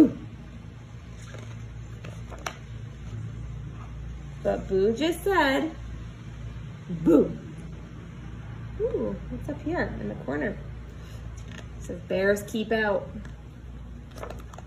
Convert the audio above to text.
Boo. But Boo just said, boo. Ooh, what's up here in the corner? It says bears keep out.